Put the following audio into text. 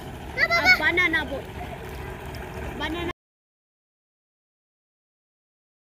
Apa itu? Banana boat. Banana